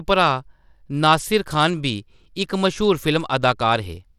भ्राऽ नासिर खान बी इक मश्हूर फिल्म अदाकार हे।